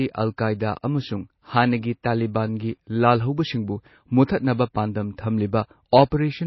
ꯑꯜ ꯀꯥꯏꯗ ꯑꯃꯁꯨꯡ ꯍꯥꯟꯅꯒꯤ ꯇꯥꯂꯤꯕꯥꯟꯒꯤ ꯂꯥꯜꯍꯧꯕꯁꯤꯡꯕꯨ ꯃꯨꯊꯠꯅꯕ ꯄꯥꯟꯗꯝ ꯊꯝꯂꯤꯕ ꯑꯣꯄꯔꯦꯁꯟ